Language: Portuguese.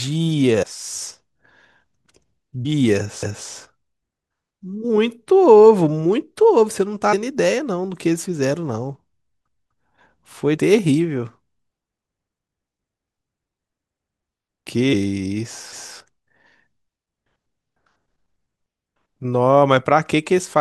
Dias. Dias. Muito ovo, muito ovo. Você não tá tendo ideia, não, do que eles fizeram, não. Foi terrível. Que isso. Não, mas pra que que eles